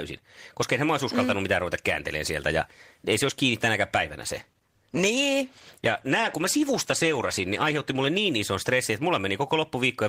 täysin, koska en mä olisi uskaltanut mm. mitään ruveta käänteleen sieltä ja ei se olisi kiinni tänäkään päivänä se. Niin. Ja nämä, kun mä sivusta seurasin, niin aiheutti mulle niin ison stressin, että mulla meni koko loppuviikko ja